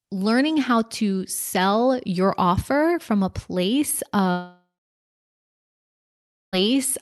learning how to sell your offer from a place of place